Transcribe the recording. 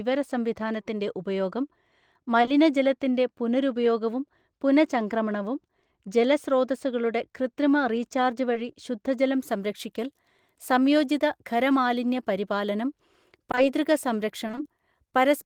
വിവര സംവിധാനത്തിന്റെ ഉപയോഗം, മലിനജലത്തിന്റെ പുനരുപയോഗവും പുനചംക്രമണവും, ജല സ്രോതസ്സുകളുടെ കൃത്രിമ റീചാർജ് വഴി ശുദ്ധജലം സംരക്ഷിക്കൽ, സംയോജിത ഖരമാലിന്യ പരിപാലനം, പൈതൃക സംരക്ഷണം, പരസ്പര